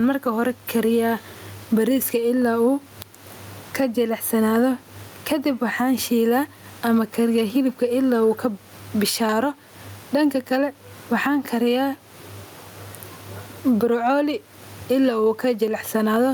marka hore an kariya bariska ila u kajilicsanadho kadib waxan shila ama kariya xilibka ila u bisharo danka kale waxan kariya burcoli ila u kajilecsanadho